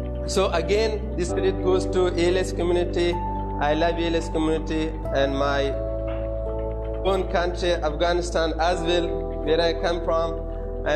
So again, this credit goes to ELS community. I love ELS community and my own country, Afghanistan as well, where I come from.